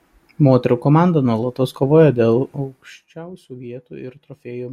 Moterų komanda nuolatos kovoja dėl aukščiausių vietų ir trofėjų